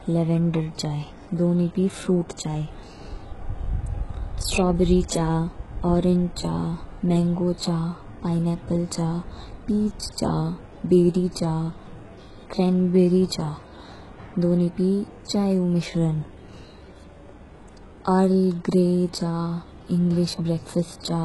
लैवेंडर चाय। फ्रूट चाय, स्ट्रॉबेरी चा, ऑरेंज चा, मैंगो चा, पाइनएप्पल चा। पीच चा, बेरी चा, क्रैनबेरी चा। चाय ऊ मिश्रण, अर्लग्रे चा, इंग्लिश ब्रेकफास्ट चा,